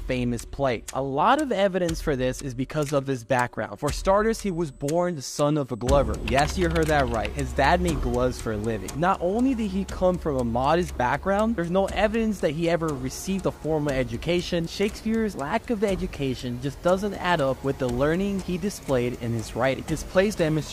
famous play. A lot of evidence for this is because of his background. For starters, he was born the son of a glover. Yes, you heard that right. His dad made gloves for a living. Not only did he come from a modest background, there's no evidence that he ever received a formal education. Shakespeare's lack of education just doesn't add up with the learning he displayed in his writing. His plays demonstrate